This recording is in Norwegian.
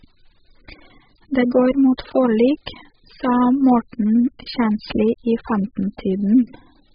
- Det går mot forlik, sa Morten Kjensli i 15-tiden.